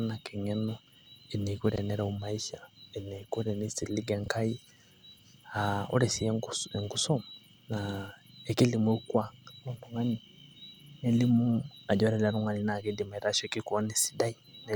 engeno eneiko tenereu maisha ,eneiko tenisilig enkai . aa ore sii enkuso naa ekelimu orkuak lolotungani ,nelimu ajo ore ele tungani naa keidim aitasheiki kewon esidai